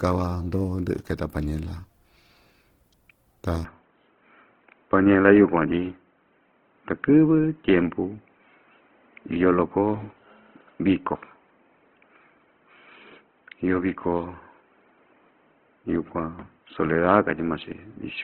kava ndoo ndɨꞌɨ keta pañela ta pañela yukuan tyi takɨ́vɨ́ tyempu iyo loko viko iyo viko yukuan soledad katyi maa‑chi